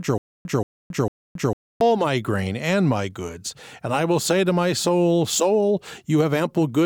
all my grain and my goods. And I will say to my soul, Soul, you have ample goods